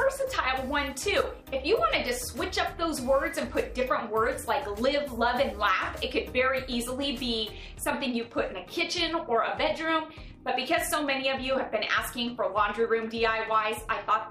versatile one too. If you wanted to switch up those words and put different words like live, love, and laugh, it could very easily be something you put in a kitchen or a bedroom. But because so many of you have been asking for laundry room DIYs, I thought